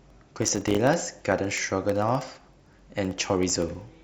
Quesadillas Garden Stroganoff and Chorizo